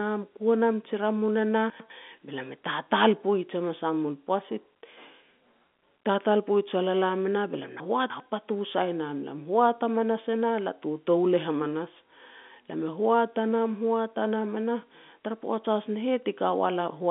nam, kua nam ji ramun e nah, be lam e tatal poij hamas a mul. Poaj ti talal poij wal a lam e nah, be lam na hoat patu sai nam. Lam i hoat hamanas e nah latu e touleh hamanas, lam e hoat a nam, hoat a nam e nah, tara poaj has ne heh ti ka ua lam ti